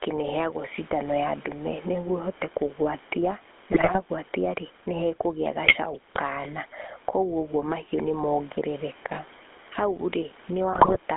nĩ ĩheagwo cindano ya ndume, nĩguo ĩhote kugeatia, na yagwatia-rĩ, nĩ hekũgĩa gacaũ kaana, kuoguo ũguo mahiũ nĩ mongerereka. Hau-rĩ, nĩ wahota